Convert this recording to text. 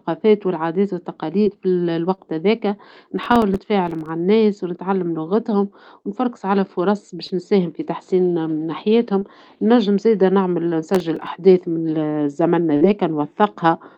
في ذيك الفترة. نلتقي بالناس ونتعلم عن عاداتهم وثقافاتهم. نحب نشاركهم في نشاطاتهم اليومية، ونشوف كيفاش يعيشوا بدون التكنولوجيا. نحب نكتب ملاحظات على